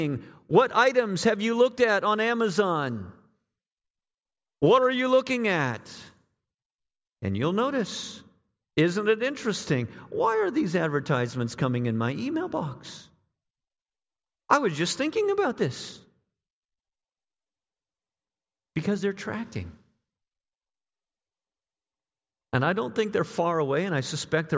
what items have you looked at on Amazon? What are you looking at? And you'll notice, isn't it interesting? Why are these advertisements coming in my email box? I was just thinking about this. Because they're tracking. And I don't think they're far away, and I suspect